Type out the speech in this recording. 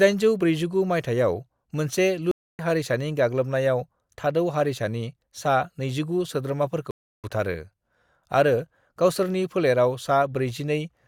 1849 मायथाइयाव मोनसे हारिसानि गाग्लोबनायाव थाडौ हारिसानि सा 29 सोद्रोमफोरखौ बुथारो आरो गावसोरनि फोलेराव सा 42